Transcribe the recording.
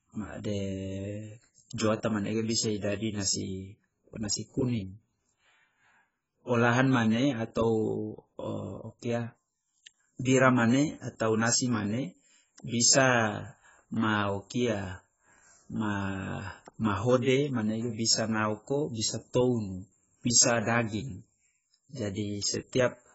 ma de joata manege bisa i dadi nasi kuning, olahan mane atau o kia bira mane atau nasi mane bisa ma o kia ma ma hode manege bisa naoko, bisa tounu, bisa daging, jadi setiap